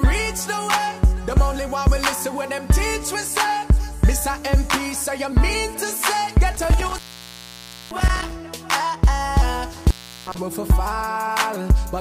reach nowhere. Them only want we listen when them teach we say. Mr. MP, so you mean to say Get Eh, eh. we for fall, but